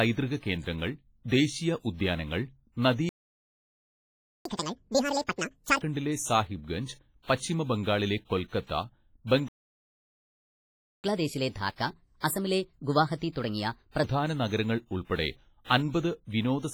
പൈതൃക കേന്ദ്രങ്ങൾ, ദേശീയ ഉദ്യാനങ്ങൾ, നദീഘട്ടങ്ങൾ, ബീഹാറിലെ പട്ന, ജാർഖണ്ഡിലെ സാഹിബ്ഗഞ്ച്, പശ്ചിമ ബംഗാളിലെ കൊൽക്കത്ത, ബംഗ്ലാദേശിലെ ധാക്ക, അസമിലെ ഗുവാഹത്തി തുടങ്ങിയ പ്രധാന നഗരങ്ങൾ ഉൾപ്പെടെ അമ്പത്‌ വിനോദസഞ്ചാര